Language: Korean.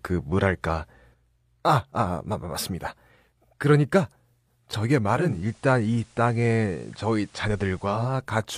그, 뭐랄까. 아, 아, 맞, 맞습니다. 그러니까, 저의 말은 일단 이 땅에 저희 자녀들과 가축을